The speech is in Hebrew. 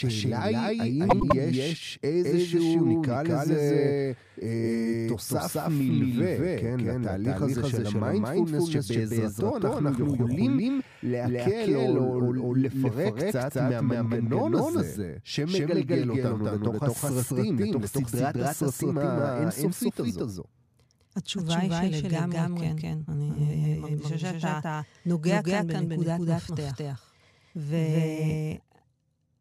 השאלה היא האם יש איזשהו נקרא לזה אה, תוסף נלווה, כן, לתהליך הזה של המיינדפולנס, שבעזרתו אנחנו יכולים להקל או, או לפרק קצת מהמנגנון הזה. שמגלגל אותנו לתוך הסרטים, לתוך סדרת הסרטים האינסופית הזו. התשובה היא שלגמרי כן. אני אה, מרגישה שאתה נוגע כאן בנקודת מפתח. ואני